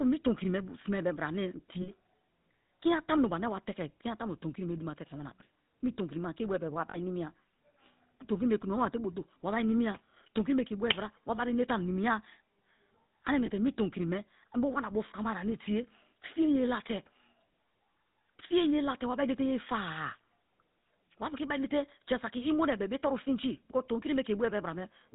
mi tonkiri me bo sime ri be bra ane tie kiniyana tamu ndoe ane wa teke kiniyana, tamuno tomikiri me dimate ke wana pirimi tonkiri me ani ke bio bra wa bari nimiya tomi kiri me kunomawa te butu wabari nimi ya tomikiri me ke boe bra wabari enete ani nimiya ane miete mi tomi kiri me ani bio wana bufukamare ane tie fiye ye late fiye ye late wabari inete ye fa-a wapiki bari enete jasaki i monai bebe-e i torungbo finji tomikiri me ke boe brame